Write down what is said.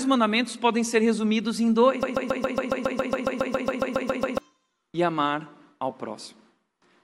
mandamentos podem ser resumidos em dois: e amar ao próximo.